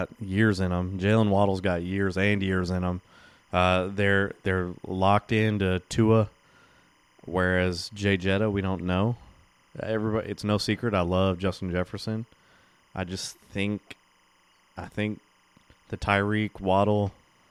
years in him. Jaylen Waddle's got years and years in him. Uh, they're they're locked into Tua, whereas Jay Jetta, we don't know. Everybody, it's no secret. I love Justin Jefferson. I just think, I think the Tyreek Waddle,